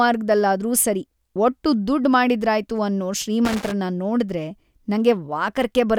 ಮಾರ್ಗದಲ್ಲಾದ್ರೂ ಸರಿ‌ ಒಟ್ಟು ದುಡ್ಡ್ ಮಾಡಿದ್ರಾಯ್ತು ಅನ್ನೋ ಶ್ರೀಮಂತ್ರನ್ನ ನೋಡ್ದ್ರೆ ನಂಗೆ ವಾಕರಿಕೆ